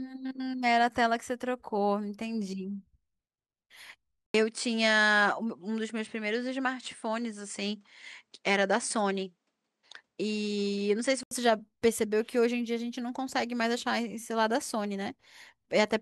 Hum, era a tela que você trocou, entendi. Eu tinha um um dos meus primeiros smartphones, assim, que era da Sony. E eu não sei se você já percebeu que hoje em dia a gente não consegue mais achar esse lá da Sony, né? É Até